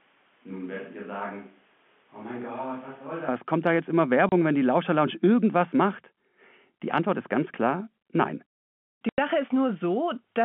Nun werdet ihr sagen, oh mein Gott, was soll das? Kommt da jetzt immer Werbung, wenn die Lauscher Lounge irgendwas macht? Die Antwort ist ganz klar, nein. Die Sache ist nur so,